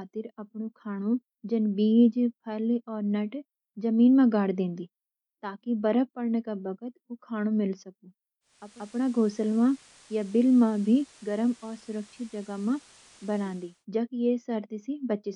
खातिर आपणयु खाऩु (जन बीज, फल, और नट) जमीन म गाड़ देंनदीं, ताकि बर्फ पड़ण के बखत ऊ खानू मिल सकु। आपण घौंसला या बिल भी गर्म और सुरक्षित जगा म बनानदीं, जख ह्वे सर्दी से बचे सकु।